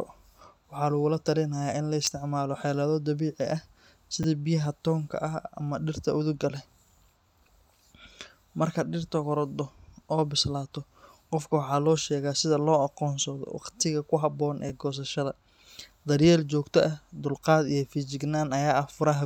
waxaa lagula talinayaa in la isticmaalo xeelado dabiici ah sida biyaha toonka ah ama dhirta udugga leh. Marka dhirtu korodho oo bislaato, qofka waxaa loo sheegaa sida loo aqoonsado waqtiga ku habboon ee goosashada. Daryeel joogto ah, dulqaad iyo feejignaan ayaa ah furaha